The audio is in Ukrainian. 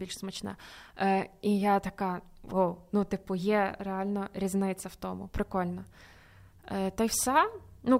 більш смачне. Е, І я така: о, ну, типу, є реально різниця в тому. Прикольно. Е, Та й все. Ну